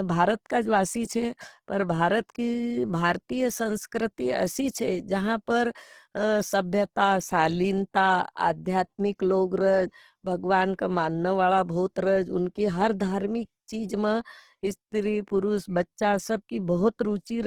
भारत का ज़वासी छे। पर भारत की भारतीय संस्कृति अशी छे, जहांपर सभ्यता, सालीनता, अध्यात्मिक लोग रज, भगवान का मानन वाला भोत रज। उनकी हर धार्मिक चीज में इस्तिरी, पुरूस, बच्चा सबकी बहुत रूची